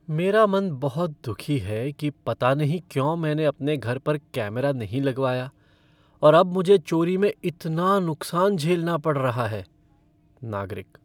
मेरा मन बहुत दुखी है कि पता नहीं क्यों मैंने अपने घर पर कैमरा नहीं लगवाया और अब मुझे चोरी में इतना नुकसान झेलना पड़ रहा है। नागरिक